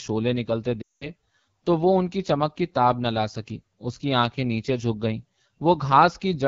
شولے نکلتے تو وہ ان کی چمک کی تاب نہ لا سکی اس کی آنکھیں نیچے جھک گئیں وہ گھاس کی